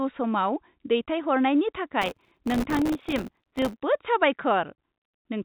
समाव दैथायहरनायनि थाखाय नोंथांनिसिम जोबोद साबायखर!